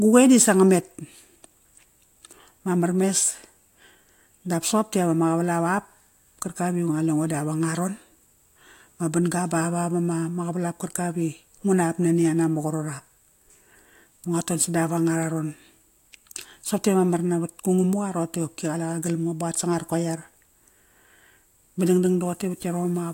gu qoe disa nga met. Mamar mes. Dap soqop ti ap ama qavalap ap karkap i qale ngo dap angararon. Ma ban-ga ba apvap ma qavalap karkavi, ngunap naniana ma qarot ap. Ngua ton sadap angararon. Soqop ti ama mar navat ku Ngamuqa roqote iqopki qale qa galam ngo ba qat sangar ko iar. Ba dangdang toqote vat yarom ma